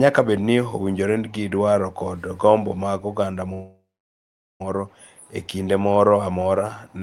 nyaka bed ni owinjore gi dwaro kod gombo mag oganda moro e kinde moro amora,